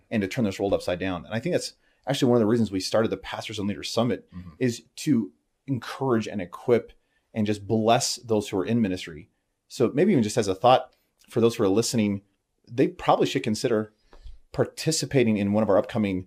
and to turn this world upside down. And I think that's actually one of the reasons we started the Pastors and Leaders Summit mm-hmm. is to encourage and equip and just bless those who are in ministry. So maybe even just as a thought for those who are listening, they probably should consider participating in one of our upcoming